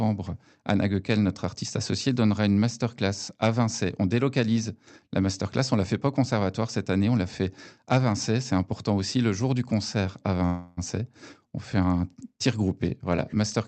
novembre, Anna Gökel, notre artiste associée, donnera une masterclass à Vincey. On délocalise la masterclass, on la fait pas au conservatoire cette année, on la fait à Vincennes. C'est important aussi, le jour du concert à Vincennes, on fait un tir groupé. Voilà, masterclass